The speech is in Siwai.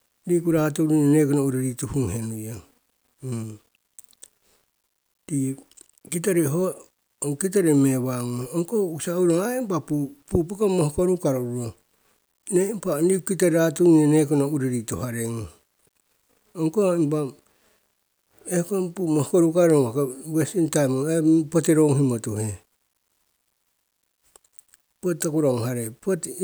riku ratung rungyo nekono uri rituhung he nuiyong ti kitorino ho ong kitorino mewa ngung, ong koh u'ukisa urumong ai impa pu, pu pokong mohkuru karo uru rong. Nne impa ong riku kitori raturungyo nekono uri rituharei ngung, ong koh impa ehkong pu mohkoru kairong, hoko westim taim poti roguhimo tuhe. Poti toku nugaharei,